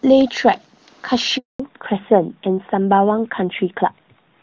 Woodleigh Track Cashew Crescent and Sembawang Country Club